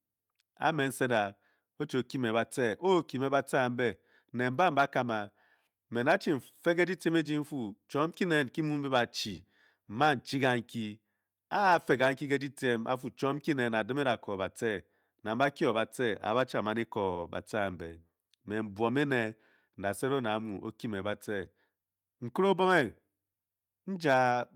á nset'a óchi o- kil me batcé, okii me batch a bé me ba ka'ma, me da chi fe ké dytiem nfu choum ki'neh ki mu be chi nman chi-ka-kî, áfe kakyi ke dytiem afu chuom ki-nen Adim Ada koó batche, nang ba-ki oo batche abe chii a man eko batche a be-me buom ené, cha sed oné ama o'kiio batche. Nkere obonge nja